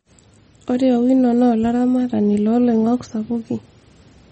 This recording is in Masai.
ore Owino naa olaramatani loo loingok sapuki